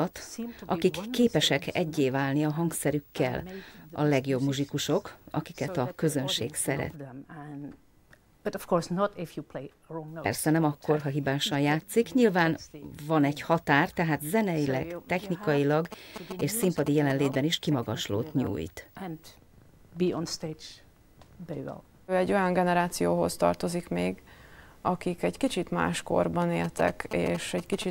akik képesek egyé válni a hangszerükkel, a legjobb muzsikusok, akiket a közönség szeret. Persze nem akkor, ha hibásan játszik. Nyilván van egy határ, tehát zeneileg, technikailag és színpadi jelenlétben is kimagaslót nyújt. Ő egy olyan generációhoz tartozik még, akik egy kicsit más korban éltek, és egy kicsit